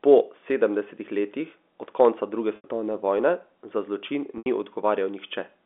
Po sedemdesetih letih od konca druge svetovne vojne za zločin ni odgovarjal nihče.